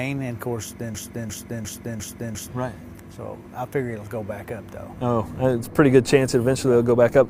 and of course then right. So I figure it'll go back up though. Oh, it's a pretty good chance that eventually it'll go back up.